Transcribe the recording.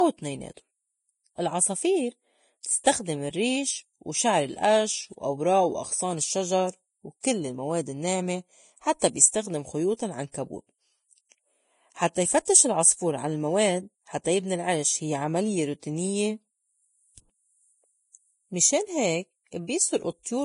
أو تنيناتُن. العصافير بتستخدم الرّيش، وشعر القش، وأوراق وأغصان الشّجر، وكل المواد النّاعمة، حتّى بيستخدم خيوط العنكبوت، حتّى يفتّش العصفور عن المواد حتّى يبني العش هي عمليّة روتينيّة .مِشان هيك بيسرئو الطيور